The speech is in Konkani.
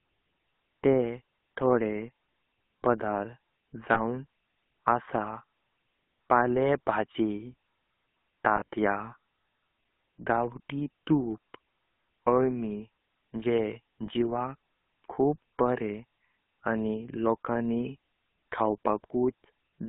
ते थोडे पदार्थ जावं असा पाले भाजी, ताट्या, गावटी तुप, आल्मी जेह जीवाक खूप बरे आनी लोकांनी खाऊपाकुई